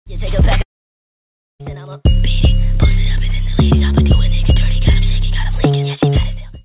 You take it back Jackson, I'm a beat